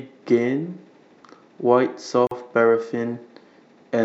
Pregain White Soft Paraffin and